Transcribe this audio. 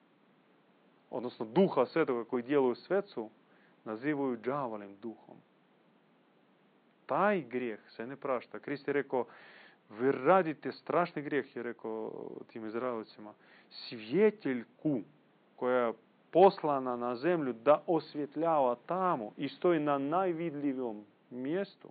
odnosno duha svetoga koji djeluje svecu, nazivaju đavolim duhom. Taj grijeh se ne prašta. Krist je rekao, vi radite strašni grijeh, je rekao tim Izraelicima, svjeteljku koja je poslana na zemlju da osvjetljava tamo i stoji na najvidljivom mjestu,